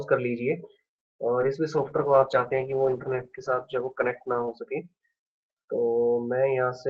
कर लीजिए और जिस भी सॉफ्टवेयर को आप चाहते हैं कि वो इंटरनेट के साथ जब वो कनेक्ट ना हो सके तो मैं यहाँ से